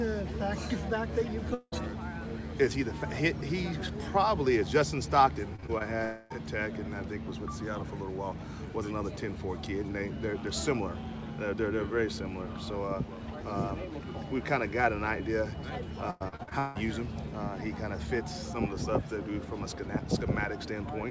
the fact, back that you coached? is he the he, he probably is Justin Stockton, who I had at Tech and I think was with Seattle for a little while, was another 10-4 kid, and they they're, they're similar. They're, they're, they're very similar. So uh, uh, we kind of got an idea uh, how to use him. Uh, he kind of fits some of the stuff that we do from a schematic standpoint.